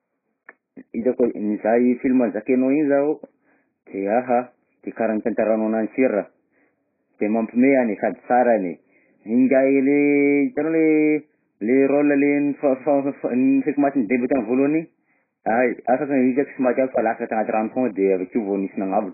Hitako, nizaha i film nozakainao io zaho, de aha de karaha notantarainao ananjy si raha, de mampimehy any sady tsara any e, ingahy le hitanao le, le rôle le fa saika matin'ny deba tamy voalohany igny, hay afaka i kaiky sy maty aby fa lasaka tagnaty rano foagna de avy akeo vao nisy nagnavotra.